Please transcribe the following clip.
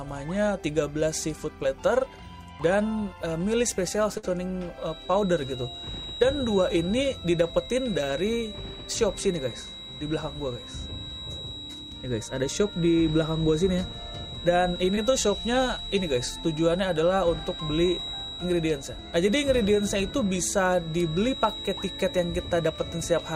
namanya 13 seafood platter dan uh, eh, milih special seasoning uh, powder gitu. Dan dua ini didapetin dari shop sini guys, di belakang gua guys. Nih guys, ada shop di belakang gua sini ya dan ini tuh shopnya ini guys, tujuannya adalah untuk beli ingredientsnya. Nah, jadi ingredientsnya itu bisa dibeli pakai tiket yang kita dapetin setiap hari